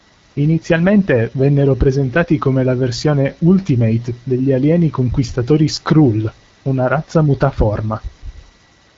Inizialmente vennero presentati come la versione Ultimate degli alieni conquistatori Skrull, una razza mutaforma.